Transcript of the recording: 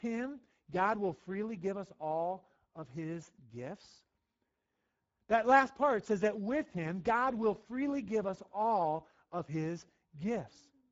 him, God will freely give us all of his gifts? That last part says that with him, God will freely give us all of his gifts